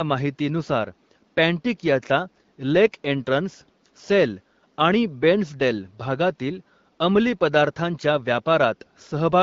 माहितीनुसार, पँटिक याचा Lake Entrance, Sale आणि बेर्न्सडेल भागातील अंमली पदार्थांच्या व्यापारात सहभाग